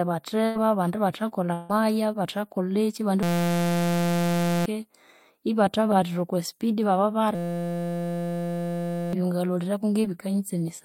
ebyerithebatheba, abandibathakolha amaya, bathakolhekyi, abandi ibathabihathira okwaspeed, ibababarira, nibyo nalholhireku nge bikanyitsemesaya